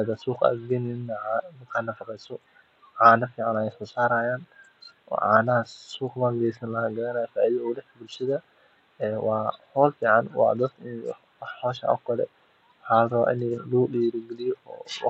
kale aa suqa geyneynina cana fican aya lasosaraya oo canaha suqa laga gadanayo faidho ayu uleyahay bulshaada ee waa hol fican dadka iyo hoshan oo kale waxaa larawa ini lagu dira galiyo